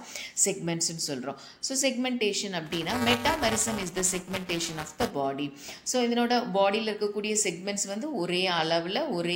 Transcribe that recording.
செக்மெண்ட்ஸ்னு சொல்கிறோம் so segmentation அப்படின்னா metamerism is the segmentation of the body so இதனோட பாடியில் இருக்கக்கூடிய செக்மெண்ட்ஸ் வந்து ஒரே அளவில் ஒரே